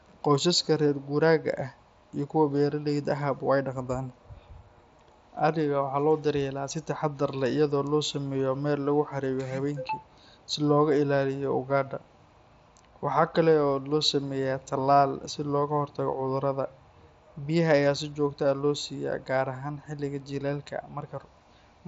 Qoysaska reer guuraaga ah iyo kuwa beeraleyda ahba way dhaqdaan. Adhiga waxaa loo daryeelaa si taxaddar leh, iyadoo loo sameeyo meel lagu xareeyo habeenkii si looga ilaaliyo ugaadha. Waxa kale oo loo sameeyaa tallaal si looga hortago cudurrada. Biyaha ayaa si joogto ah loo siiyaa, gaar ahaan xilliga jiilaalka